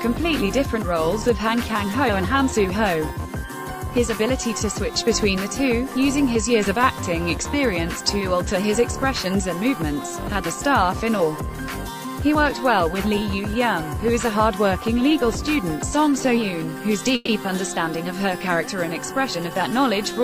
completely different roles of Han Kang-ho and Han Soo-ho. His ability to switch between the two, using his years of acting experience to alter his expressions and movements, had the staff in awe. He worked well with Lee Yoo-young, who is a hard-working legal student, Song So-yoon, whose deep understanding of her character and expression of that knowledge